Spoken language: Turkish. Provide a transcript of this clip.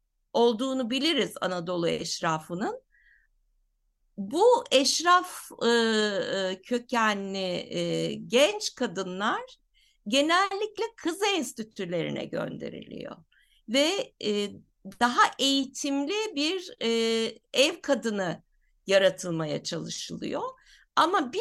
olduğunu biliriz Anadolu eşrafının. Bu eşraf e, e kökenli e, genç kadınlar genellikle kız enstitülerine gönderiliyor ve e, daha eğitimli bir e, ev kadını yaratılmaya çalışılıyor. Ama bir